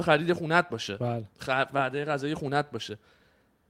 خرید خونت باشه بله. وعده غذای خونت باشه